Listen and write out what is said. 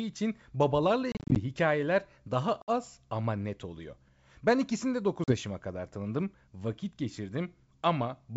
için babalarla ilgili hikayeler daha az ama net oluyor. Ben ikisini de 9 yaşıma kadar tanıdım, vakit geçirdim ama